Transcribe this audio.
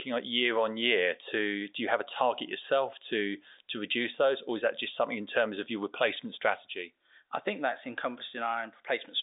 at year on year to do you have a target yourself to to reduce those or is that just something in terms of your replacement strategy? I think that's encompassed in our replacement